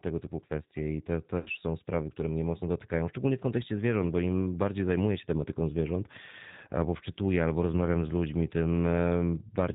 tego typu kwestie i to też są sprawy, które mnie mocno dotykają, szczególnie w kontekście zwierząt, bo im bardziej zajmuję się tematyką zwierząt, albo wczytuję, albo rozmawiam z ludźmi, tym e, bardziej